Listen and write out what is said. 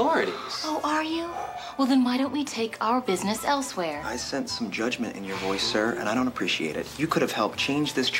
authorities. Oh, are you? Well, then why don't we take our business elsewhere? I sense some judgment in your voice, sir, and I don't appreciate it. You could have helped change this